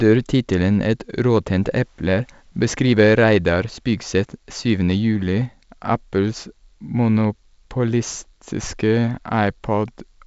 Under tittelen «Et råttent eple» beskriver Reidar Spigseth 7. juli Apples monopolistiske iPod-